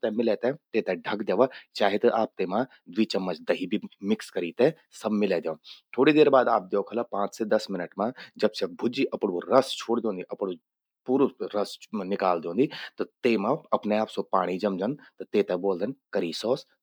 ते मिले ते तेते ढक द्यवा। चाहे त आप तेमा द्वी चम्मच दही भि मिक्स करी ते सब मिलै द्यवा। थोड़ी देर बाद आप द्योखला पांच से दस मिनट मां, जब स्या भुज्जि अपणूं रस छ्वोड़ द्योंदि, पूरू रस निकाल द्योंदि। त तेमा अपने आप स्वो पणि जमि जंद। तेते ब्वोलदन करी सॉस,